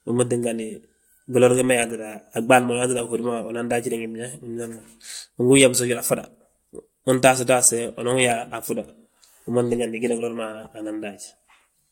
Wi ma tíngani, gilor gembe yaantita a ɓaali ma wi yaantita a hódi ma winan daajire ngi biñaŋ winan wi sujura a ffoda, untaasti taaste, unan wi yaa a ffoda wi tingan anan daaj.